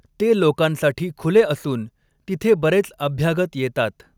ते लोकांसाठी खुले असून तिथे बरेच अभ्यागत येतात.